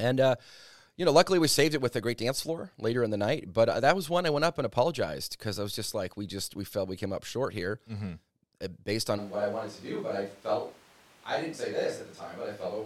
And uh, you know, luckily we saved it with a great dance floor later in the night. But uh, that was one I went up and apologized because I was just like, we just we felt we came up short here, mm-hmm. Uh, based on what I wanted to do. But I felt I didn't say this at the time, but I felt